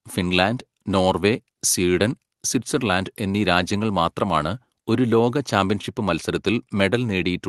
Finland, Norway, Sweden, Switzerland എന്നീ രാജ്യങ്ങൾ മാത്രമാണ് ഒരു ലോക ചാമ്പ്യൻഷിപ്പ് മത്സരത്തിൽ മെഡൽ നേടിയിട്ടുള്ള